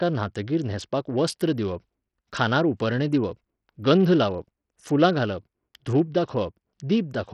न्हातकीर न्हेंसपाक वस्त्र दिवप, खांदार उपरणें दिवप, गंध लावप, फुलां घालप, धूप दाखोवप, दीप दाखोवप.